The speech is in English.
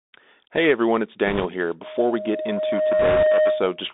Hey everyone, it's Daniel here. Before we get into today's episode, just